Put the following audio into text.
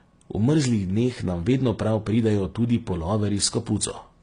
V mrzlih dneh nam vedno prav pridejo tudi puloverji s kapuco.